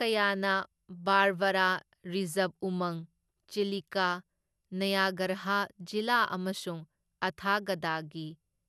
ꯀꯌꯥꯅ ꯕꯥꯔꯕꯔꯥ ꯔꯤꯖꯔꯚ ꯎꯃꯪ, ꯆꯤꯂꯤꯀ, ꯅꯌꯒꯔꯍ ꯖꯤꯂꯥ ꯑꯃꯁꯨꯡ ꯑꯊꯥꯒꯗꯀꯤ